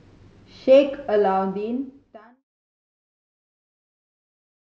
Sheik Alau'ddin Tan Hwee Hwee and Chua